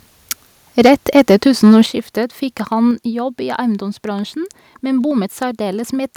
Rett etter tusenårsskiftet fikk han jobb i eiendomsbransjen - men bommet særdeles med